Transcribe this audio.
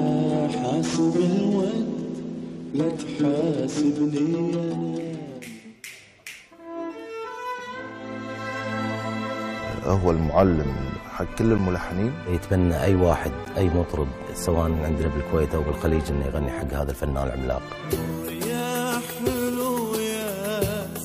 حاسب الوقت لا تحاسبني انا هو المعلم حق كل الملحنين يتمنى اي واحد اي مطرب سواء عندنا بالكويت او بالخليج انه يغني حق هذا الفنان العملاق